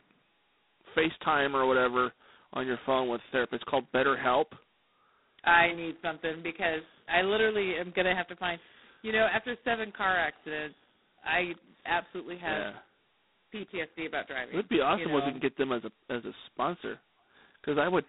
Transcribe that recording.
FaceTime or whatever on your phone with therapists called BetterHelp. I need something because I literally am gonna have to find. You know, after seven car accidents, I absolutely have yeah. PTSD about driving. It would be awesome you know? if we can get them as a as a sponsor, because I would